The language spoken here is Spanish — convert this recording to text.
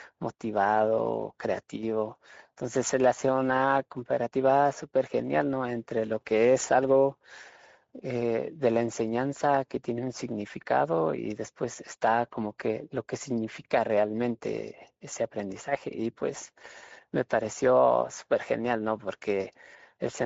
motivado, creativo. Entonces él hace una comparativa súper genial, ¿no? Entre lo que es algo eh, de la enseñanza que tiene un significado y después está como que lo que significa realmente ese aprendizaje. Y pues me pareció súper genial, ¿no? Porque él se